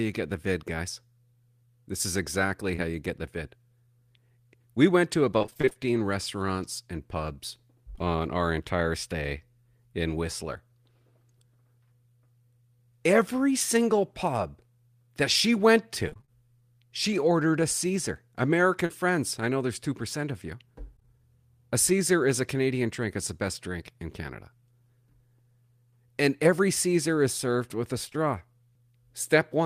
you get the vid, guys. This is exactly how you get the vid. We went to about 15 restaurants and pubs on our entire stay in Whistler. Every single pub that she went to, she ordered a Caesar. American friends, I know there's 2% of you. A Caesar is a Canadian drink, it's the best drink in Canada and every Caesar is served with a straw. Step one